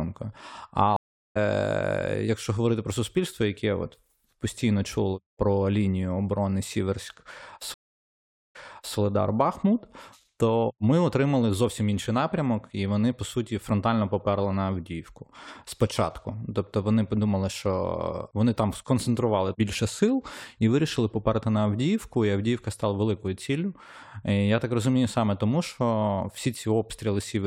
Але якщо говорити про суспільство, яке от постійно чули про лінію оборони Сіверськ Солидар Бахмут то ми отримали зовсім інший напрямок, і вони по суті фронтально поперли на Авдіївку спочатку. Тобто вони подумали, що вони там сконцентрували більше сил і вирішили поперти на Авдіївку, і Авдіївка стала великою ціллю. І Я так розумію, саме тому, що всі ці обстріли